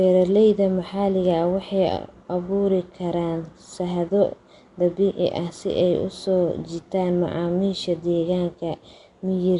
Beeralayda maxalliga ah waxay abuuri karaan shahaado dabiici ah si ay u soo jiitaan macaamiisha deegaanka miyirka